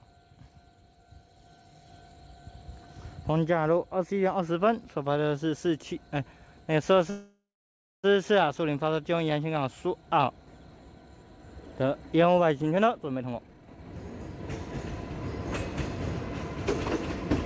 红建路，二十一点二十分，出发的是四七，哎，个四四四啊，苏宁发出，叫杨新港，苏二，的烟雾八新村路，准备通过。